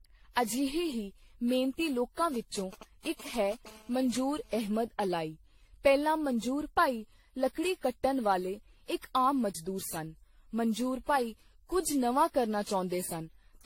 ਅਜਿਹੇ ਹੀ ਮਿਹਨਤੀ ਲੋਕਾਂ ਵਿੱਚੋਂ ਇੱਕ ਹੈ ਮੰਜੂਰ ਅਹਿਮਦ ਅਲਾਈ, ਪਹਿਲਾਂ ਮੰਜੂਰ ਭਾਈ ਲੱਕੜੀ ਕੱਟਣ ਵਾਲੇ ਇੱਕ ਆਮ ਮਜ਼ਦੂਰ ਸਨ, ਮੰਜੂਰ ਭਾਈ ਕੁਝ ਨਵਾਂ ਕਰਨਾ ਚਾਹੁੰਦੇ ਸਨ